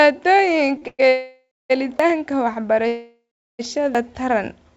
Dhibaatooyinka helitaanka waxbarasho taran